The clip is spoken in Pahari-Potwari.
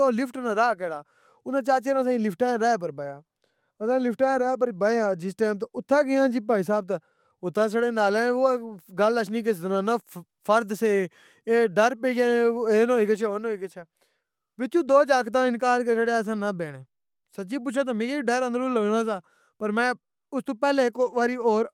لفٹ اوراں نا راہ کیہڑا۔ انا چاچا اوری لفٹاں نا راہ کہڑا اُونا چاچا نے لفٹاں نا راہ تر پائے آں ۔ آسان لفٹاں آلے راہے تے بائے آں جس ٹائم تے اتھاں گئے آں بھائی صاحب اتھے ساڈے نال آئے اوہا گل اشنی کے زنانہ فرد سے اے ڈر پائی سی کے اے نا ہوئی گاشیا او نا ہوئی گاشیا ، وچوں دو جاکتاں انکار کری چوڑیا آساں نا بیہڑاں اے۔ سچی پوچھو تا مجھ وی ڈر اندروں لگنا سا ، پر میں اس توں پہلے ایک واری ہور